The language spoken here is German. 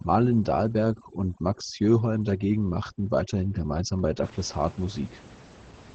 Malin Dahlberg und Max Sjöholm dagegen machten weiterhin gemeinsam bei Douglas Heart Musik.